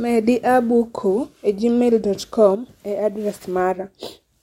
Medi abc e gmail, com e adres mara.